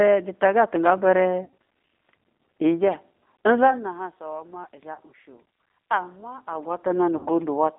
jɛta la tunga birɛ ɛnja, hn zha na hasa-o, i wɛ ma izha unshɛ-o. A ma agwatana nu gondu bwɛ